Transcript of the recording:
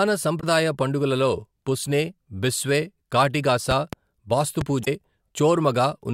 సాంప్రదాయ పండుగలలో పుస్నే, బిస్వే, కాటి గాసా, బాస్తు పూజే, చోర్ మగా